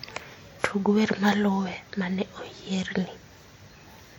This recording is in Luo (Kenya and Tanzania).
Tug wer maluwe mane oyierni